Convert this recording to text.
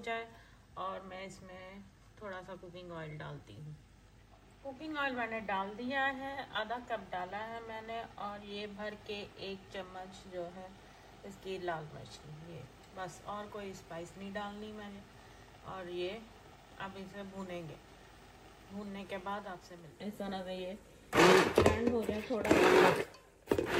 जाए और मैं इसमें थोड़ा सा कुकिंग ऑयल डालती हूँ कुकिंग ऑयल मैंने डाल दिया है आधा कप डाला है मैंने और ये भर के एक चम्मच जो है इसकी लाल मिर्च की ये बस और कोई स्पाइस नहीं डालनी मैंने और ये अब इसे भूनेंगे भूनने के बाद आपसे मिलते ऐसा ना ये ठंड हो जाए थोड़ा